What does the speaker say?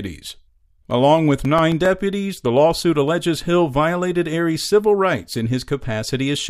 deputies. Along with nine deputies, the lawsuit alleges Hill violated Aries' civil rights in his capacity as